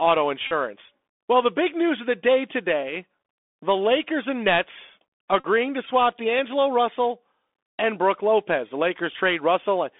auto insurance. Well, the big news of the day today the Lakers and Nets agreeing to swap D'Angelo Russell and Brook Lopez. The Lakers trade Russell